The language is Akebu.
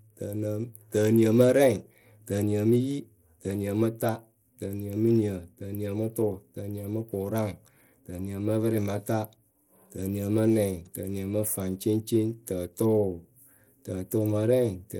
tǝnǝ tǝniǝmɨrɛŋ, tǝniǝmɨyi, tǝniǝmɨta. tǝniǝmɨniǝ, tǝniǝmɨtʊʊ, tǝniǝmɨkʊraŋ, tǝniǝmɨpɨrɩmata. tǝniǝmɨnɛŋ, tǝniǝmɨfaŋceŋceŋ, tǝtʊʊ. tǝtʊʊmɨrɛŋ,